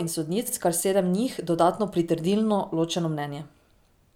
in sodnic kar sedem njih dodatno pritrdilno ločeno mnenje.